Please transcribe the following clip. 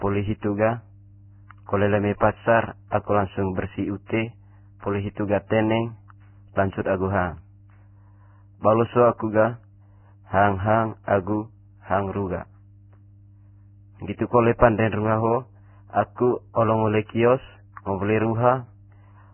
poli hitu gah kole le mai pasar, aku langsung bersi ute, poli hitu gah teneng lanjut agu hang. Bao leso aku gah hang hang agu rugha, nggitu kole pande'n ruha ho aku olo ngo le kios ngo weli ruha,